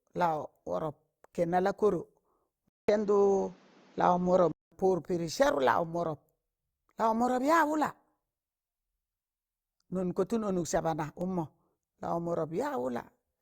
lawọm wọrọp kẹnna la kọrọ, mọ kẹndụ lawaọm wọrọp kẹnna la kọrọ mọ kẹndụ lawam wọrọp mọ pụd pịdị sẹk lawan wọrọp lawọn wọrọp ya wula, nụn kọtụn ọnụk sabana ụkmọ lawan wọrọp yaa wụla